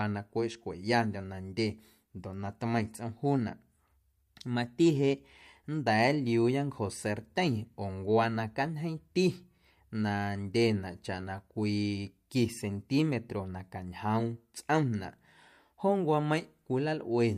na cweꞌ xcweyandyo̱ na ndye ndoꞌ na tmeiⁿ tsꞌom juunaꞌ. Mati jeꞌ nnda̱a̱ nliuuya ncjo sartyeⁿ oo ncuaa na cañjeeⁿti na ndyenaꞌ chaꞌ na cwii qui centímetro na cañjoom tsꞌomnaꞌ joo ncuaameiⁿꞌ cwilalꞌuenaꞌ